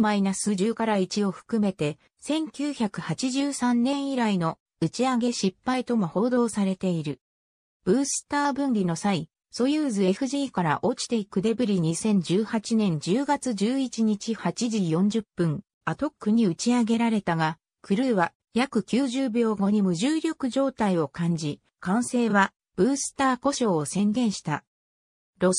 T-10 から1を含めて、1983年以来の打ち上げ失敗とも報道されている。ブースター分離の際、ソユーズ FG から落ちていくデブリ2018年10月11日8時40分、アトックに打ち上げられたが、クルーは約90秒後に無重力状態を感じ、完成はブースター故障を宣言した。ロス